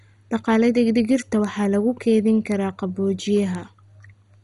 Dalagyada digirta waxaa lagu keydin karaa qaboojiyaha.